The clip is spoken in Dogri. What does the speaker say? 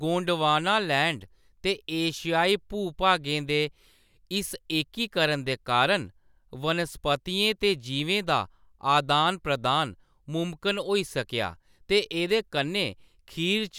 गोंडवानालैंड ते एशियाई भू-भागें दे इस एकीकरण दे कारण, वनस्पतियें ते जीवें दा आदान-प्रदान मुमकन होई सकेआ ते एह्‌‌‌दे कन्नै खीर